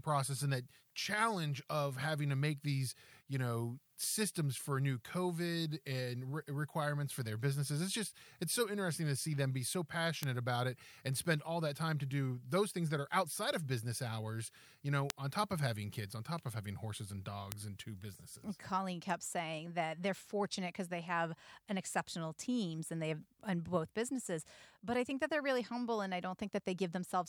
process and that challenge of having to make these you know systems for new COVID and re- requirements for their businesses. It's just, it's so interesting to see them be so passionate about it and spend all that time to do those things that are outside of business hours, you know, on top of having kids, on top of having horses and dogs and two businesses. Colleen kept saying that they're fortunate because they have an exceptional teams and they have in both businesses. But I think that they're really humble and I don't think that they give themselves